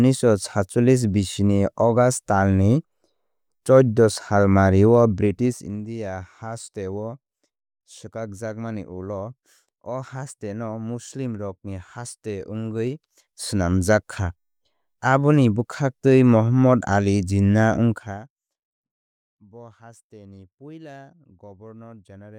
unisho sat cholish bisini August talni choddo salmario British India hasteo swkakjakmani ulo o haste no muslim rokni haste wngwi swnamjak kha. Aboni bwkhaktwi Muhammad Ali Jinnah wngkha bo haste ni puila governor general